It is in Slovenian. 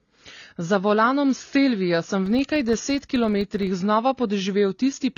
Za volanom stelvia sem v nekaj deset kilometrih znova podoživel tisti